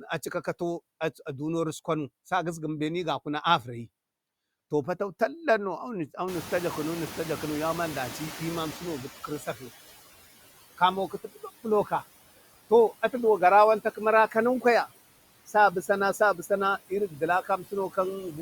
acika katau dunori eskwanu sa kiskigumi gakuna a vurayi to patau tallanno awunusta jakuwan wunustu jakuwan yauman daci emamsuno gitkiri savau kamo akiti bulak bulakka, to atu duwo gariwan takumu arakan kwaya sabu sana, sabu sana irik dulakanso kang